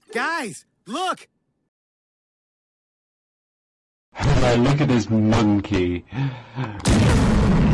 Guys, look! Look at this monkey.